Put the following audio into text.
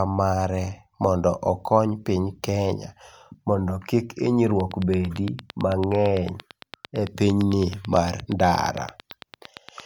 mare, mondo okony Piny Kenya mondo kik hinyruok obedi mang'eny e pinyni mar ndara.